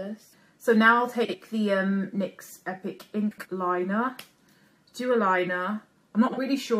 So now I'll take the um, NYX Epic Ink Liner, do a liner, I'm not really sure